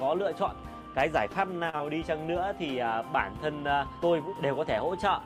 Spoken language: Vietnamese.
có lựa chọn cái giải pháp nào đi chăng nữa thì à, bản thân à, tôi cũng đều có thể hỗ trợ